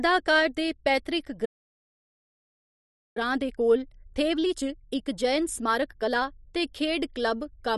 अदाकार दे पैतृक ग्रांऽ दे कोल थेवली च इक जयन स्मारक कला ते खेढ क्लब